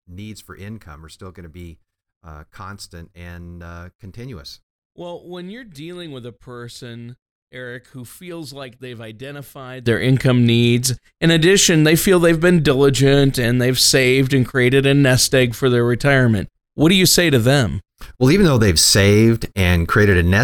needs for income are still going to be uh, constant and uh, continuous. Well, when you're dealing with a person, Eric, who feels like they've identified their income needs, in addition, they feel they've been diligent and they've saved and created a nest egg for their retirement. What do you say to them? Well, even though they've saved and created a nest